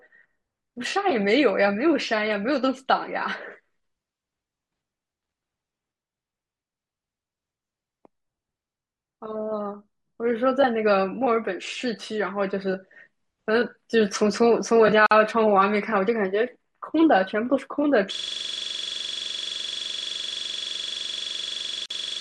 我啥也没有呀，没有山呀，没有东西挡呀。哦，我是说在那个墨尔本市区，然后就是，反正就是从从从我家窗户往外面看，我就感觉空的，全部都是空的，平